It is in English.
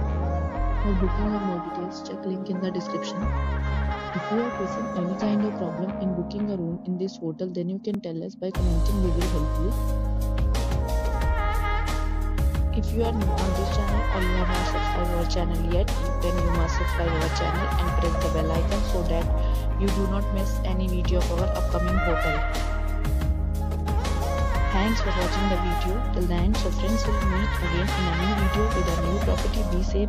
For booking or more details, check link in the description. If you are facing any kind of problem in booking a room in this hotel, then you can tell us by commenting, we will help you. If you are new on this channel or you have not subscribed our channel yet, then subscribe our channel and press the bell icon so that you do not miss any video of our upcoming hotel. Thanks for watching the video. Till then, so friends will meet again in a new video with a new property. Be safe,